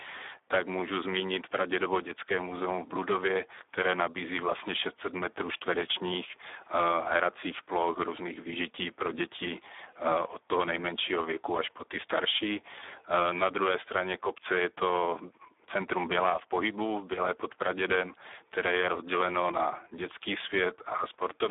tak můžu zmínit Pradědovo dětské muzeum v Bludově, které nabízí vlastně 600 metrů čtverečních eh, heracích ploch, různých výžití pro děti eh, od toho nejmenšího věku až po ty starší. Eh, na druhé straně kopce je to centrum Bělá v pohybu v Bělé pod Pradědem, které je rozděleno na dětský svět a sportovní